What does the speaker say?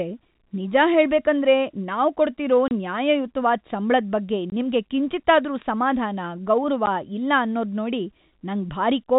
ನಿಜ ಹೇಳ್ಬೇಕಂದ್ರೆ, ನಾವ್ ಕೊಡ್ತಿರೋ ನ್ಯಾಯಯುತ್ವಾದ್ ಸಂಬ್ಳದ್‌ ಬಗ್ಗೆ ನಿಮ್ಗೆ ಕಿಂಚಿತ್ತಾದ್ರೂ ಸಮಾಧಾನ, ಗೌರವ ಇಲ್ಲ ಅನ್ನೋದ್ನೋಡಿ ನಂಗ್‌ ಭಾರಿ